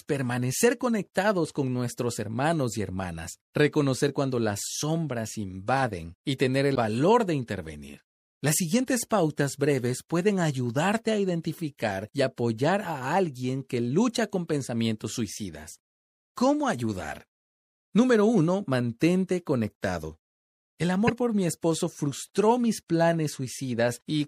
permanecer conectados con nuestros hermanos y hermanas, reconocer cuando las sombras invaden y tener el valor de intervenir. Las siguientes pautas breves pueden ayudarte a identificar y apoyar a alguien que lucha con pensamientos suicidas. ¿Cómo ayudar? Número 1. Mantente conectado. El amor por mi esposo frustró mis planes suicidas y,